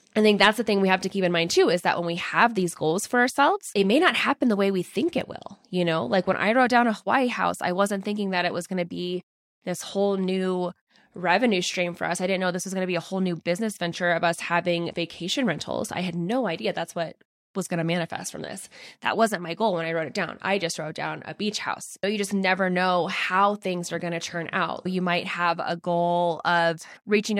I think that's the thing we have to keep in mind too is that when we have these goals for ourselves, it may not happen the way we think it will. You know, like when I wrote down a Hawaii house, I wasn't thinking that it was going to be this whole new revenue stream for us. I didn't know this was going to be a whole new business venture of us having vacation rentals. I had no idea that's what was going to manifest from this. That wasn't my goal when I wrote it down. I just wrote down a beach house. So you just never know how things are going to turn out. You might have a goal of reaching